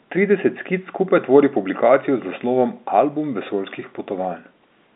Trideset skic skupaj tvori publikacijo z naslovom Album vesoljskih potovanj.